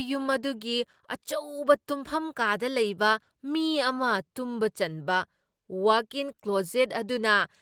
ꯌꯨꯝ ꯑꯗꯨꯒꯤ ꯑꯆꯧꯕ ꯇꯨꯝꯐꯝ ꯀꯥꯗ ꯂꯩꯕ ꯃꯤ ꯑꯃ ꯇꯨꯝꯕ ꯆꯟꯕ ꯋꯥꯛ ꯏꯟ ꯀ꯭ꯂꯣꯖꯦꯠ ꯑꯗꯨꯅ